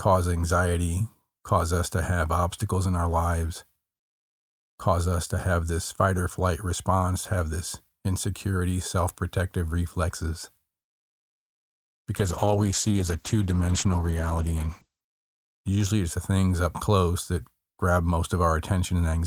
cause anxiety, cause us to have obstacles in our lives, cause us to have this fight or flight response, have this insecurity, self protective reflexes. Because all we see is a two dimensional reality, and usually it's the things up close that grab most of our attention and